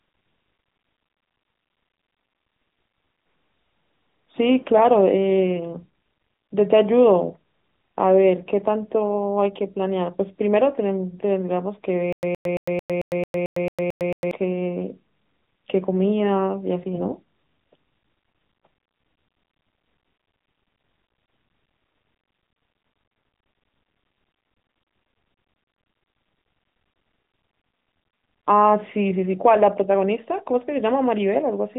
Sí, claro, eh, yo te ayudo. A ver, ¿qué tanto hay que planear? Pues primero tenem- tendríamos que ver qué, qué comidas y así, ¿no? Ah, sí, sí, sí. ¿Cuál? ¿La protagonista? ¿Cómo es que se llama? Maribel, algo así.